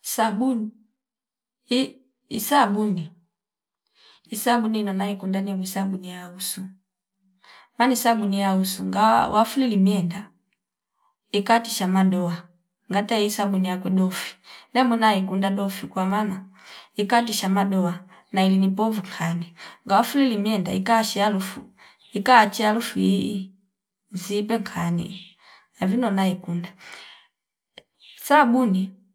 Sabuni isabuni- isabuni inona ikunda nimwi sabuni yahusu ani sabuni yahusu ngawa wafulu limiyenda ikatisha madoa ngataii sabuni yakwe dofi namwena yaikunda dofi kwa maana ikattisha madoa naili ni povu kani ngawa fuli limienda ikashi halufu ikaachia halufu iyiyi zipe nkhani yavino naikunda, sabuni